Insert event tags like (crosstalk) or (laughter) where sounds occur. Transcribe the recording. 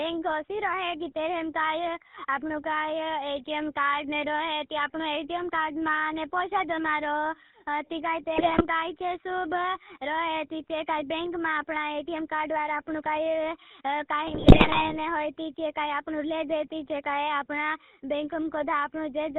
बेंक ओसी रोहे कि तेरेम काई आपनो काई कार्ड में रोहे। ती आपनो कार्ड मां ने पोशा जमारो ती काई तेरेम काई चे सूब रोहे। ती चे काई बेंक मां आपना (hesitation) कार्ड वार आपनो काई काहिंग लेने ने होई। ती चे काई आपनो ले जेती चे। काई आपना बेंक